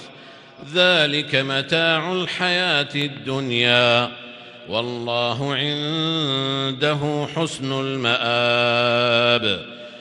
ذلك متاع الحياة الدنيا والله عنده حسن المآب